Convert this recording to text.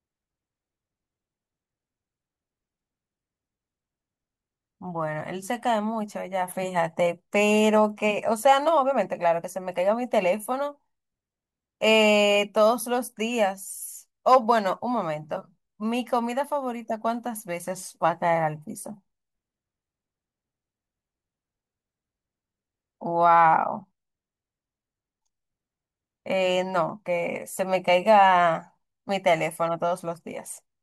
Bueno, él se cae mucho ya, fíjate, pero que, o sea, no, obviamente, claro, que se me caiga mi teléfono eh, todos los días. O bueno, un momento. Mi comida favorita, ¿cuántas veces va a caer al piso? Wow. Eh, no, que se me caiga mi teléfono todos los días.